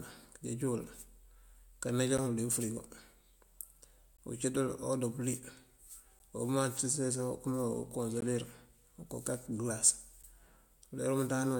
këënjeej uwul kaaneej uwul dí fëërigo, ucúuţël odo pëlí. Omáarësir okëëmaa unkoongëlir, okookak ngëëlas. Uler umëënţáandáan uwun,